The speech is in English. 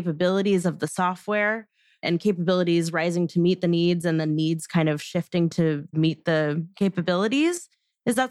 capabilities of the software and capabilities rising to meet the needs and the needs kind of shifting to meet the capabilities is that